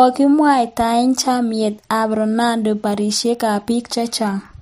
Kikimwaitae chamait ab Renamo barisyet ab biik chechaang